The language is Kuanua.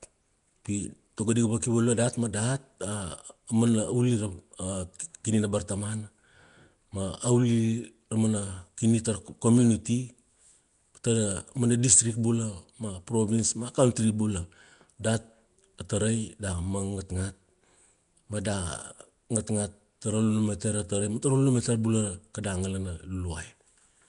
pi tago di ga vaki value dat ma dat aumana auli ra kini na bartamana, ma auli ra umana kini tara kominiti, tara mana distrrik bula ma provins ma country bula, dat a tarai da manga ngatngat ma da ngatngat tara luaina matai ra tarai ma tara luai na matai bula kada ngalana Luluai.